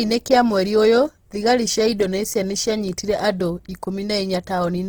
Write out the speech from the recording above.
kĩa mweri ũyũ, thigari cia Indonesia nĩ cianyitire andũ 14 taũni-inĩ